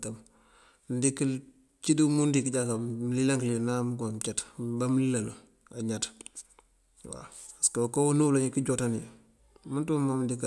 ngëtëb. Mëndiŋ këcí ţí umundu wí këjáka mëlilan këlilan áa mënkëma mëncaţ mëmbá mëlilanu kañaţ waw. Pasëk aká unú uloŋ wí këjooţan wí, wumënţ wuŋ mom